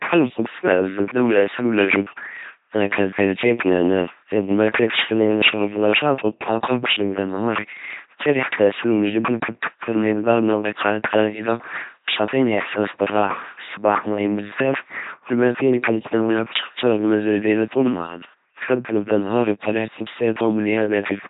בּחאל אלכּבּז מע אלזבּדּה וּאלעסל וּלא אלגְבּן מע כּאס דִיאַל לאתאי בּאלנענאע, האד אלמאכְּלָה כּתְכלִינִי נשׁעֻר בּאלנשׁאט וּטָאקָּה בּאש נבּדּא נהארִי, חתא רִיחְת אלעסל וּאלגְבּן כּתְדכּרנִי לִדארנָא וּלקָּאאת אלעאאִלה וּכּתעטִינִי אִחְסאס בּאלראחה, אלצּבּאח מהים בּזזאף וּאלמאכְּלָה לִי כּנְתנאולהא כּתְאתּר עלא אלמזאג דִיאלי טוּאל אלנהאר, נְחבּ נבּדּא נהארִי בּטָרִיקָה בסִיטָה וּמליאנה דף.